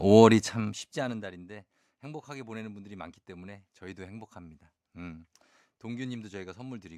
5월이 참 쉽지 않은 달인데 행복하게 보내는 분들이 많기 때문에 저희도 행복합니다. 음. 동규님도 저희가 선물